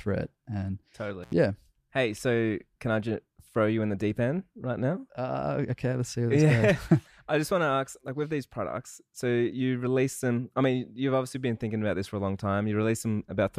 threat and totally yeah. Hey, so can I just throw you in the deep end right now? Uh, okay, let's see. Where this yeah. I just want to ask, like with these products, so you release them. I mean, you've obviously been thinking about this for a long time. You released them about